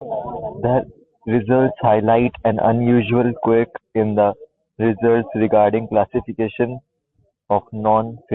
The results highlight an unusual quirk in the rules regarding classification of non-finishers.